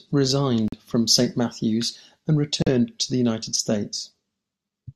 resigned from Saint Matthew's and returned to the United States.